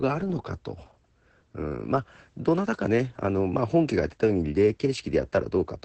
があるのかと。うん、まあ、どなたかね、あの、まあ、本家がやってたようにリレー形式でやったらどうか